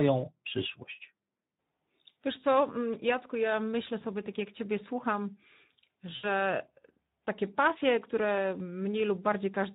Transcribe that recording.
swoją przyszłość. Wiesz co, mm, Jacku, ja myślę sobie, tak jak ciebie słucham, że takie pasje, które mniej lub bardziej każdy